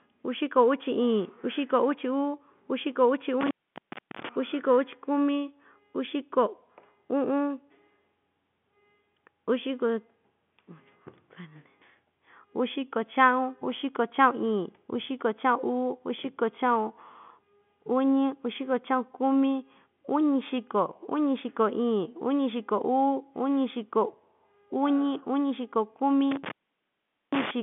uxiko uchi iin, uxiko uchi uu, uxiko uchi uxiko uchi kumi, uxiko uꞌun, uxiko uxiko chaꞌun, uxiko chaꞌun iin, uxiko chaꞌun uu, uxiko chaꞌun uñi, uxiko chaꞌun kumi, uñixiko, uñixiko iin, uñixiko uu, uñixiko uñi, uñixiko kumi, uñixiko.